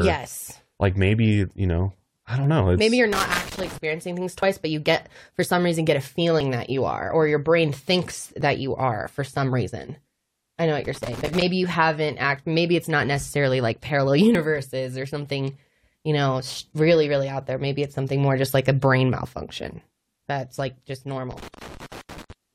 yes, like maybe you know I don't know. It's... Maybe you're not actually experiencing things twice, but you get for some reason get a feeling that you are, or your brain thinks that you are for some reason. I know what you're saying, but maybe you haven't act. Maybe it's not necessarily like parallel universes or something, you know, really, really out there. Maybe it's something more just like a brain malfunction that's like just normal.